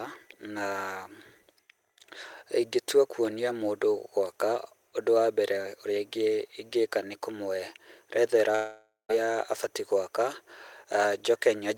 na ingĩtua kwonia mũndũ gwaka ũndũ wa mbere ũrĩa ingĩka nĩkũmwerethera ũrĩa abatiĩ gwaka. Njoke nyanjie